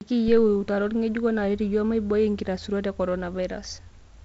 Ekiiyieu utarot ng'ejuk naaret iyiook maibooi enkitasuro e korona virus